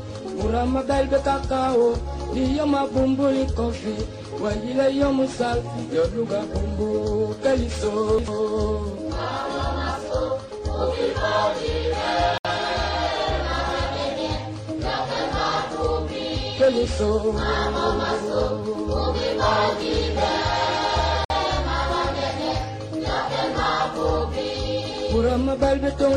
murama dal be kakao li yoma bumbuli kofi wayile yo musalfi yoluga bumbu keliso Keliso Mama maso, ubi bojibe Kurama balbe ton